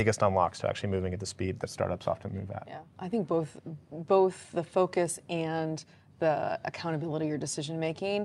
biggest unlocks to actually moving at the speed that startups often move at. Yeah, I think both both the focus and the accountability or decision making